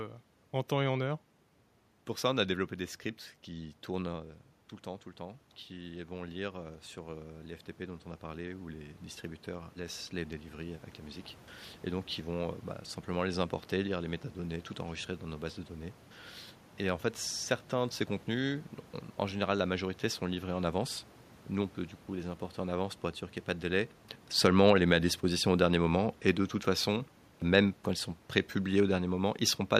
en temps et en heure pour ça, on a développé des scripts qui tournent euh, tout le temps, tout le temps, qui vont lire euh, sur euh, les FTP dont on a parlé, où les distributeurs laissent les deliveries avec la musique. Et donc, qui vont bah, simplement les importer, lire les métadonnées, tout enregistrer dans nos bases de données. Et en fait, certains de ces contenus, en général la majorité, sont livrés en avance. Nous, on peut du coup les importer en avance pour être sûr qu'il n'y ait pas de délai. Seulement, on les met à disposition au dernier moment. Et de toute façon, même quand ils sont prépubliés au dernier moment, ils ne seront pas